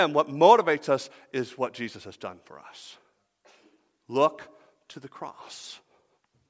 them. What motivates us is what Jesus has done for us. Look to the cross.